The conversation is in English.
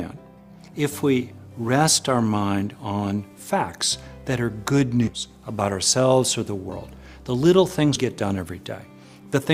hand, if we rest our mind on facts that are good news about ourselves or the world, the little things get done every day, the